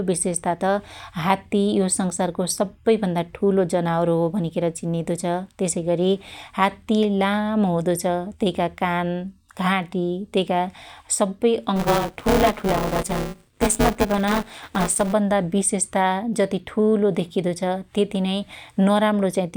बिशेषता त हात्ती यो संसारको सब्बै भन्दा ठुलो जनावर हो भनिखेर चिनिदो छ । त्यसैगरी हात्तती लामो हुदो छ, त्यइका कान घाटी त्यइका सब्बै अंग ठुलाठुला हुदाछन्, त्यस मध्यपन सबभन्दा बिशेषाता जती ठुलो देख्खीदो छ त्यति नै नराम्रो चाहि